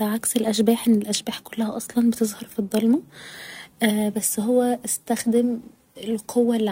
عكس الأشباح لان الأشباح كلها أصلا بتظهر في الضلمة بس هو استخدم القوة اللي